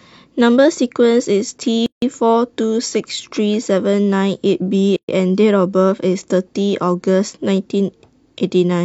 Number sequence IS T four two six three seven nine eight B and Date of birth IS thirty August nineteen eighty nine